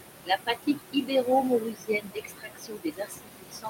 La pratique ibéromaurusienne d'extraction des incisives centrales